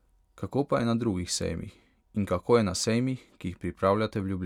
Kako pa je na drugih sejmih in kako je na sejmih, ki jih pripravljate v